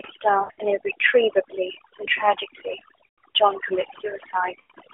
breaks down and irretrievably and tragically, John commits suicide.